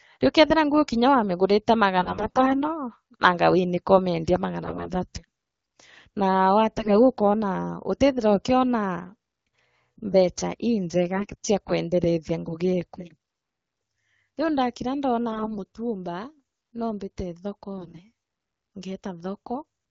riukathira kirya nguu wamigurite magana matano nanga winika u miendia magana mathatu naa watega uu ukona utiithira ukionaa mbecha injiga chia kwende neithia ngugi eku riu ndakira ndoona mutumba noo mbite thokore ngeta thoko